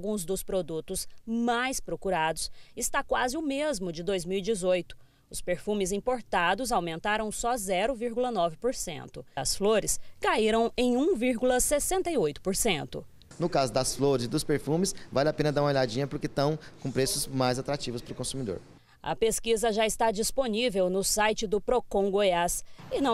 alguns dos produtos mais procurados está quase o mesmo de 2018. Os perfumes importados aumentaram só 0,9%. As flores caíram em 1,68%. No caso das flores e dos perfumes, vale a pena dar uma olhadinha porque estão com preços mais atrativos para o consumidor. A pesquisa já está disponível no site do Procon Goiás e não